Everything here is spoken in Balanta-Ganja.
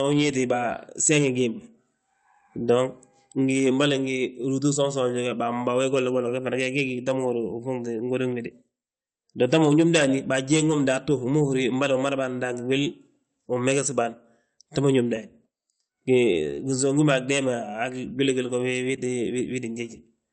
unwéeti baa seŋi géd ma. Dong mboli ngi rúuti usonsoonji ma ge, baa mbawe, golla golla ge, ge fana ge gí, ta ma húrin yaa, ufuuŋti ngodin wéde. Ta ma uñóbi ndaani, baa jéŋ ma bdaatu, wi ma húri yaa mbo wi mada wi mada bâan daange wil, win meges bâan; Ta ma ñób ndaani, he ginsów gima a gdeem, a gwili gwili go, we wii ttin jéji.